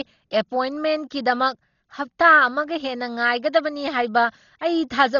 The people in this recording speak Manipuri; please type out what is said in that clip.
ꯑꯦꯄꯣꯏꯟꯠꯃꯦꯟꯠꯀꯤꯗꯃꯛ ꯍꯞꯇꯥ ꯑꯃꯒ ꯍꯦꯟꯅ ꯉꯥꯏꯒꯗꯕꯅꯤ ꯍꯥꯏꯕ ꯑꯩ ꯊꯥꯖꯕ